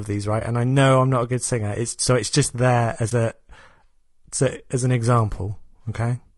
of these, right? And I know I'm not a good singer. It's so it's just there as a, a as an example, okay.